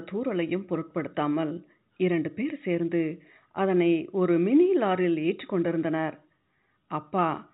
தூரலையும் பொருட்படுத்தாமல் இரண்டு பேர் சேர்ந்து அதனை ஒரு மினி லாரியில் ஏற்றுக்கொண்டிருந்தனர் அப்பா